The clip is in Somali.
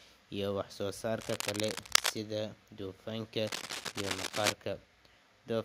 iyo wax soo saarka kale sida dufanka iyo maqaarka.